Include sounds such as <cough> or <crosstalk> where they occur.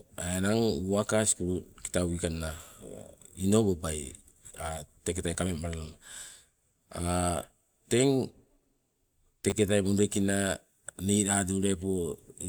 enang uwaka kitau wikanng inobabai, teketai kamemalala <hesitation> teng teketai mudekina niladu lepo